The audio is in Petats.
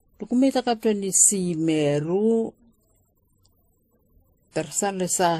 lia ku mei taka tuan si me ru, tarasah lia sah